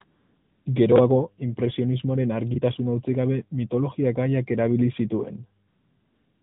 Geroago, inpresionismoaren argitasuna utzi gabe, mitologia-gaiak erabili zituen.